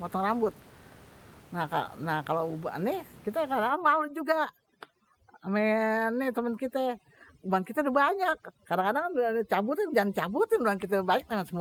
potong rambut, nah kalo ini kite kadang kadang malu juga ame temen kite, uban kite udah banyak kadang kadang dicabutin, jangan dicabutin uban kite banyak emang